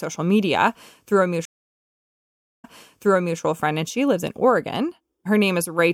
social media through a mutual friend and she lives in Oregon. Her name is